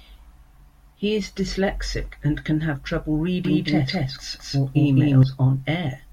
He is dyslexic and can have trouble reading texts or emails on air.